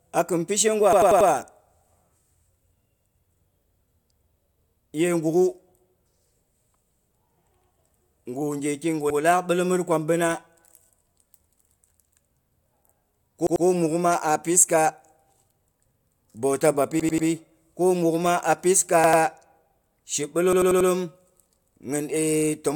A khin pishe gwa yei gughwu, ngwu ngheki bilak bəlom met ko ɓinna, ko mughimma a piska bota bapi, ko mughima a piska shibəlom nyim e